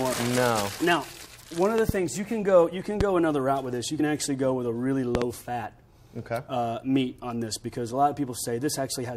No. Now, one of the things you can go, you can go another route with this. You can actually go with a really low fat okay. uh, meat on this because a lot of people say this actually has